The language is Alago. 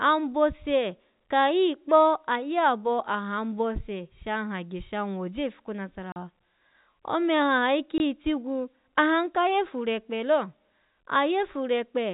An bose kayikpo ayi abo ahan bose shan hagye shan woje ifu ko nasarawa ome aha ayi kiyitigwu ahan ka yefu rekpe lo, ayefu rekpe